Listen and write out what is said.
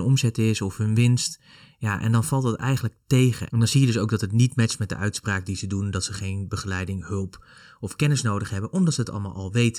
omzet is of hun winst. Ja, en dan valt dat eigenlijk tegen. En dan zie je dus ook dat het niet matcht met de uitspraak die ze doen, dat ze geen begeleiding, hulp of kennis nodig hebben, omdat ze het allemaal al weten.